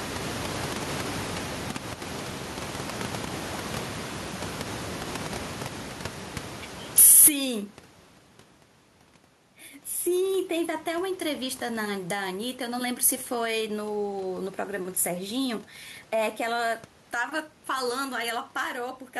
sim, sim. Teve até uma entrevista na, da Anitta, eu não lembro se foi no, no programa do Serginho, é, que ela tava falando, aí ela parou porque